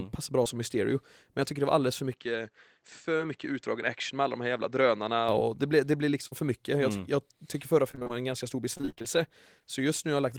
han passar bra som Mysterio Men jag tycker det var alldeles för mycket för mycket utdragen action med alla de här jävla drönarna och det blir, det blir liksom för mycket. Mm. Jag, tycker förra filmen var en ganska stor besvikelse. Så just nu har jag lagt